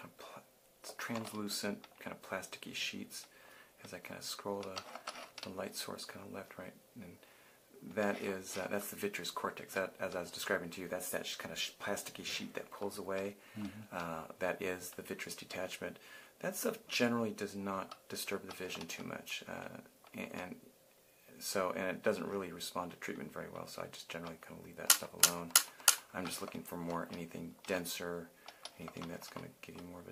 kind of translucent, kind of plasticky sheets as I kind of scroll the, the light source kind of left, right, and that is uh, that's the vitreous cortex. That, as I was describing to you, that's that kind of plasticky sheet that pulls away. Mm -hmm. uh, that is the vitreous detachment. That stuff generally does not disturb the vision too much, uh, and, and so and it doesn't really respond to treatment very well, so I just generally kind of leave that stuff alone. I'm just looking for more anything denser, anything that's going to give you more of a